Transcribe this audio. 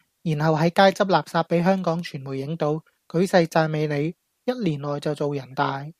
然後係街執垃圾比香港傳媒影到，舉世讚美你，一年內就做人大。